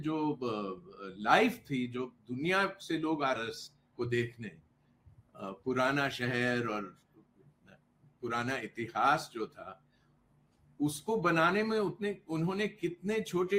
जो लाइफ थी जो दुनिया से लोग बनारस को देखने पुराना शहर और पुराना इतिहास जो था उसको बनाने में उतने उन्होंने कितने छोटे